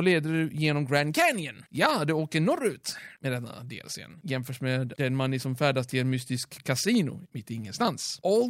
leder du genom Grand Canyon. Ja, du åker norrut med denna delscen Jämförs med Dead Money som färdas till en mystisk kasino mitt i ingenstans. All